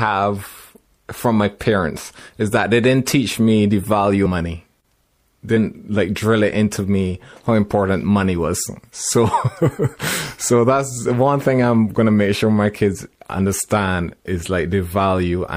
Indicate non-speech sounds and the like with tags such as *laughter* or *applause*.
have from my parents is that they didn't teach me the value money. They didn't like drill it into me how important money was. So *laughs* so that's one thing I'm gonna make sure my kids understand is like the value and